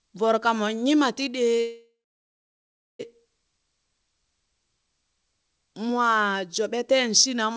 voro ka mon nyima ti ɗee, mwaa joɓe teen shina